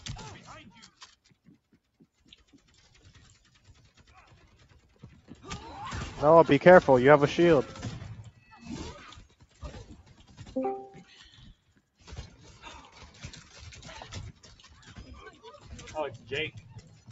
No, be careful. You have a shield. Oh, it's Jake.